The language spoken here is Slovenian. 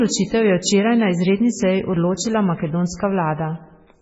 odločitev je včeraj na izredni seji odločila makedonska vlada.